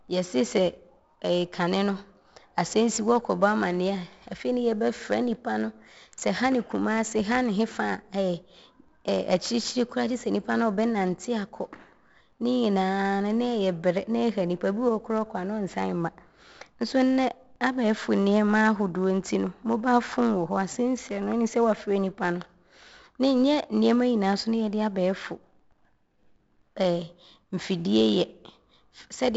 yɛse sɛ kane no, asɛm si wɔɔkɔbɔ amanneɛ a, afei ne yɛɛbɛfa nnipa no sɛ ha ne Kumase, ha ne hefa a, akyirikyiri koraa a gye sɛ nnipa no ɔɔbɛnante aakɔ. Ne nyinaa ne ɔyɛ brɛ. Ne ɔha nnipa. Bi wɔ hɔ ne ɔkɔ a ɔnsane mma nso nnɛ abɛɛfo nnoɔma ahodoɔ nti no mobaa fon wɔ hɔ, asɛm si a noaa di sɛ woafrɛ nnipa no ne nyɛ nnoɔma nyinaa so ne yɛde abɛɛfo mfidie yɛ. Sɛdeɛ